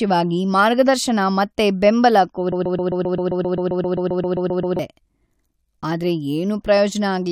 ವಿಷ್ಯವಾಗಿ ಮಾರ್ಗದರ್ಶನ ಮತ್ತೆ ಬೆಂಬಲ ಕೋರಿ ಆದ್ರೆ ಏನೂ ಪ್ರಯೋಜ್ನ ಆಗ್ಲಿಲ್ಲ!